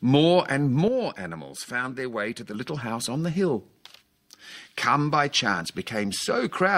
more and more animals found their way to the little house on the hill. Come by chance became so crowded